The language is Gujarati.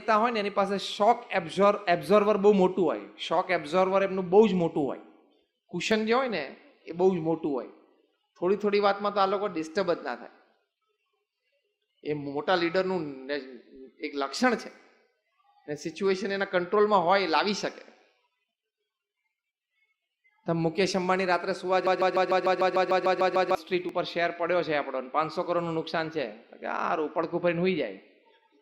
નેતા હોય ને એની પાસે શોક એબ્ઝોર્વ એબ્ઝોર્વર બહુ મોટું હોય શોક એબ્ઝોર્વર એમનું બહુ જ મોટું હોય કુશન જે હોય ને એ બહુ જ મોટું હોય થોડી થોડી વાતમાં તો આ લોકો ડિસ્ટર્બ જ ના થાય એ મોટા લીડરનું એક લક્ષણ છે ને સિચ્યુએશન એના કંટ્રોલમાં હોય લાવી શકે તમે મુકેશ અંબાણી રાત્રે સુવા સ્ટ્રીટ ઉપર શેર પડ્યો છે આપણો પાંચસો કરોડનું નુકસાન છે કે આ પડખું ભરીને હોઈ જાય